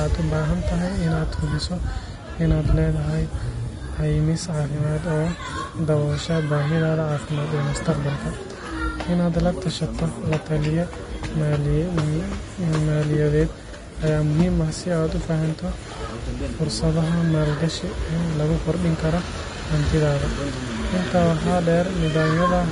u bahantahay in aad hubiso in aad lethahay qemis cafimaad oo mustaqbalka, waxaa muhiim ah si aad u fahanto in lagu kordini karo sitha